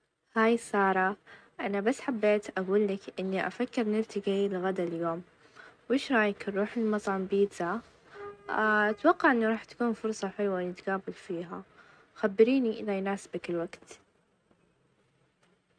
هاي سارة أنا بس حبيت أقول لك إني أفكر نلتقى لغدا اليوم وايش رأيك نروح لمطعم بيتزا؟ أتوقع إنه راح تكون فرصة حلوة نتقابل فيها خبريني إذا يناسبك الوقت.